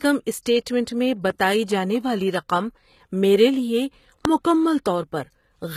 income statement میں بتائی جانے والی رقم میرے لیے مکمل طور پر